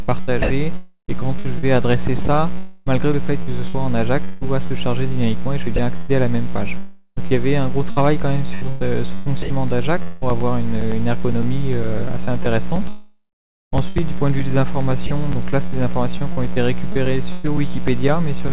partager, et quand je vais adresser ça, malgré le fait que ce soit en Ajax, tout va se charger dynamiquement et je viens bien accéder à la même page. Donc il y avait un gros travail quand même sur ce, fonctionnement d'Ajax pour avoir une, ergonomie euh, assez intéressante. Ensuite, du point de vue des informations, donc là c'est des informations qui ont été récupérées sur Wikipédia, mais sur